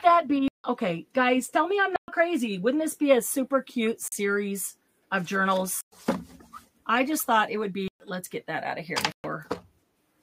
that be okay, guys? Tell me I'm not crazy. Wouldn't this be a super cute series of journals? I just thought it would be. Let's get that out of here before